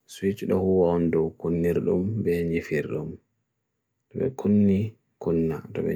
Suich do huwando kunnirlum benifirlum Dwe kunni kunna dwe